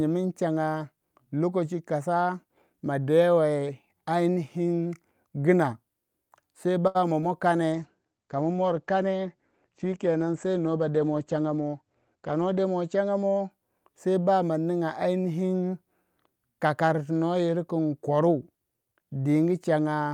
ln changa lokoshi madewei gina se ba ma mou kaneh kama mor kaneh shikenan no ba demo changa mou. ka no demoh changa moh se ba ma ninga ai nihi kakari tu nor yir kin koru dingu changa